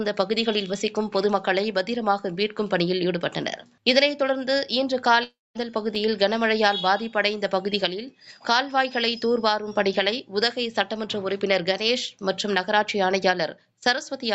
பகுதிகளில் வசிக்கும் பொதுமக்களை பத்திரமாக மீட்கும் பணியில் ஈடுபட்டனர் இதனைத் தொடர்ந்து இன்று காலை காந்தல் பகுதியில் கனமழையால் பாதிப்படைந்த பகுதிகளில் கால்வாய்களை தூர்வாரும் பணிகளை உதகை சட்டமன்ற உறுப்பினர் கணேஷ் மற்றும் நகராட்சி ஆணையாளர் சரஸ்வதி